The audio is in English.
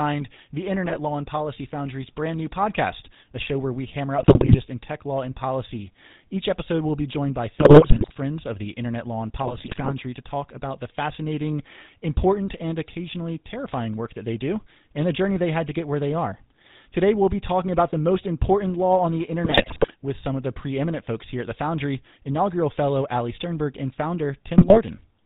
Grind, the Internet Law and Policy Foundry's brand new podcast, a show where we hammer out the latest in tech law and policy. Each episode will be joined by fellows and friends of the Internet Law and Policy Foundry to talk about the fascinating, important, and occasionally terrifying work that they do and the journey they had to get where they are. Today, we'll be talking about the most important law on the internet with some of the preeminent folks here at the Foundry, inaugural fellow Ali Sternburg and founder Tim Lordan.